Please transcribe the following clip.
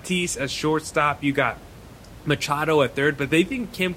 Tatis as shortstop, you got Machado at third, but they think Kim